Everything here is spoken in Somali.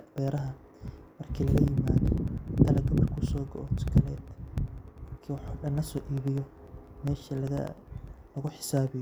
beeraha marka laga yimaado dalaga marku soo go'o mise markii woxo dhan laso gudbiyo mesha lugu xisaabiyo